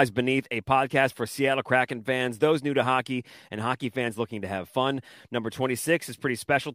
Beneath, a podcast for Seattle Kraken fans, those new to hockey, and hockey fans looking to have fun. Number 26 is pretty special